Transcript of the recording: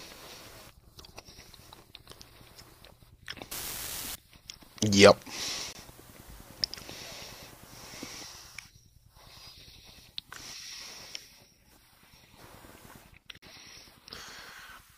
Yep,